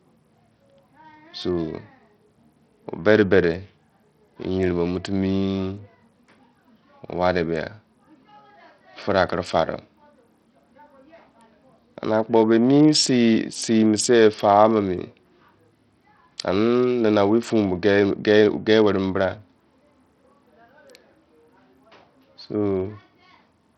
so, bede te yain nu timi wa-de bia fai frere fa-do, ena sei fa- mene ene nana owui fau-ka gei tuwa wereani bra,